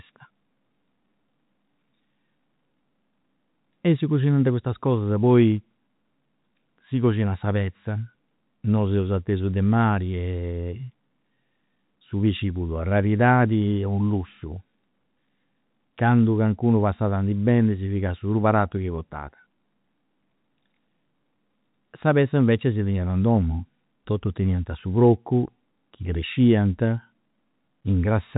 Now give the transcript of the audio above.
festa. e si coxinant custas cosa, poi si coxinat sa petza, nosu seus atesu de mari su pisci fut una raridadi e u' lussu, candu calincunu passat a ndi bendi si pigat su prus barattu chi portat sa petza invecias si teniat in domu, totus teniant su procu, chi cresciant, ingrassant